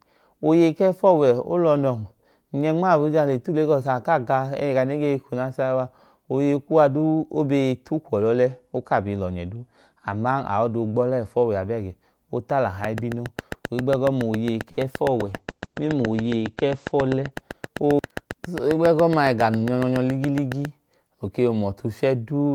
Oyeyi kẹfọwe o lọnon, nnyẹ nm’abuja le tu lagọs nkaa ga ẹga ne ge hi ku nasarawa, oyei duu ode tukwọlọle okaabe lọnye duu aman aọdọo gbọla efọọwẹ a beege, otaala ibinon, higbe goma oyei kefọwe mẹm’loyei kẹfolẹ o, higbegọma ega nun nyọ nyọ ligi ligi no ke hum ọtu fiẹduu